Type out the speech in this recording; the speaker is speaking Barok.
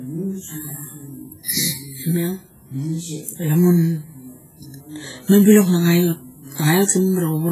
nemiang lamune mem balok mexaiot lamun meraba vovoro